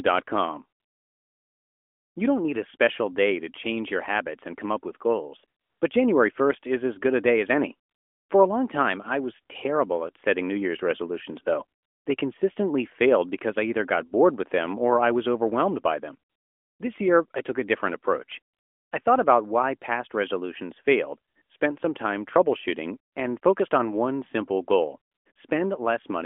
You don't need a special day to change your habits and come up with goals, but January 1st is as good a day as any. For a long time, I was terrible at setting New Year's resolutions, though. They consistently failed because I either got bored with them or I was overwhelmed by them. This year, I took a different approach. I thought about why past resolutions failed spent some time troubleshooting and focused on one simple goal spend less money